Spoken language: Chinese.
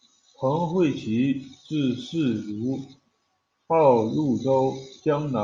彭会淇，字四如，号菉洲，江